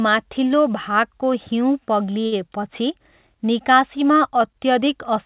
माथिल्लो भागको हिउँ पग्लिएपछि निकासीमा अत्यधिक